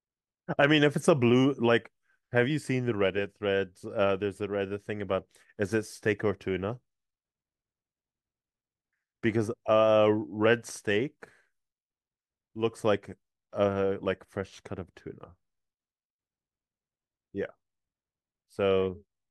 I mean, if it's a blue, like, have you seen the Reddit threads? Uh, there's a Reddit thing about is it steak or tuna? Because uh, red steak looks like uh like fresh cut of tuna. Yeah. So.